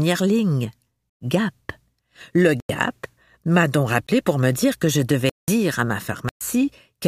ligne. GAP. Le GAP m'a donc rappelé pour me dire que je devais dire à ma pharmacie